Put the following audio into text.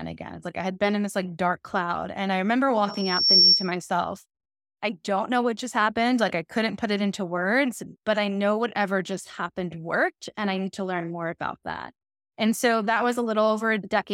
again. It's like I had been in this like dark cloud. And I remember walking out thinking to myself, I don't know what just happened. Like I couldn't put it into words, but I know whatever just happened worked. And I need to learn more about that. And so that was a little over a decade